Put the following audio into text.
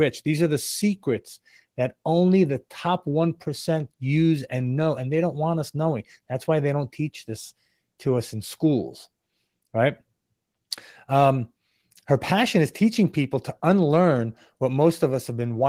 rich. These are the secrets that only the top 1% use and know, and they don't want us knowing. That's why they don't teach this to us in schools, right? Um, her passion is teaching people to unlearn what most of us have been